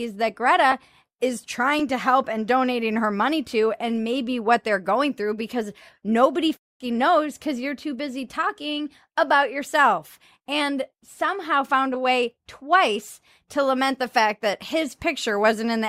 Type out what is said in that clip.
that Greta is trying to help and donating her money to and maybe what they're going through because nobody knows because you're too busy talking about yourself and somehow found a way twice to lament the fact that his picture wasn't in the